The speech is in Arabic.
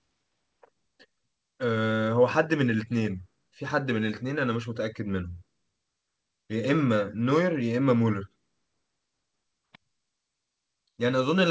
آه هو حد من الاثنين في حد من الاثنين انا مش متاكد منه يا اما نوير يا اما مولر يعني اظن